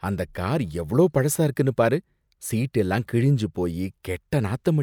அந்த கார் எவ்ளோ பழசா இருக்குன்னு பாரு. சீட் எல்லாம் கிழிஞ்சு போயி கெட்ட நாத்தம்